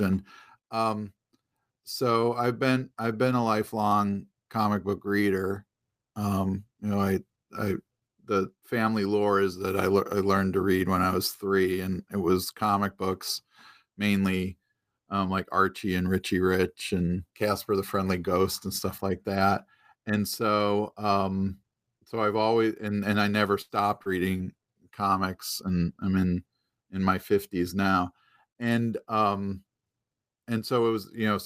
Um, so I've been I've been a lifelong comic book reader. Um, you know, I I the family lore is that I, le- I learned to read when I was three, and it was comic books mainly. Um, like Archie and Richie Rich and Casper the Friendly Ghost and stuff like that and so um so i've always and and i never stopped reading comics and i'm in in my 50s now and um and so it was you know